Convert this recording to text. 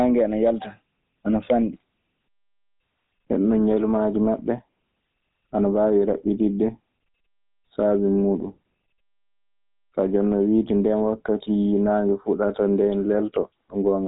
nage ana yalta ana fanɗi. Nden non ñalawmaaji maɓɓe ana mbaawi raɓɓiɗiɗde saabi muuɗun. Kaa jooni non, wiide nden wakkati naange fuɗata, nden leloto. So ngoonga